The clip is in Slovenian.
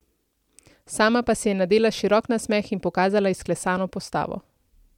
Sama pa si je nadela širok nasmeh in pokazala izklesano postavo.